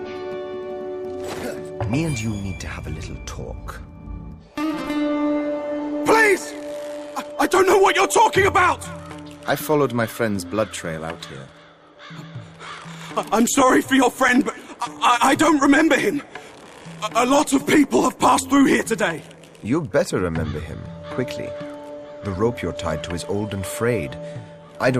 followed my friend's blood trail out here. I'm sorry for your friend, but I, I don't remember him. A, a lot of people have passed through here today. You better remember him, quickly. The rope you're tied to is old and frayed. I